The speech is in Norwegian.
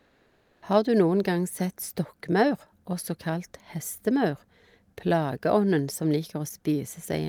Har du noen gang sett stokkmaur, også kalt hestemaur, plageånden som liker å spise seg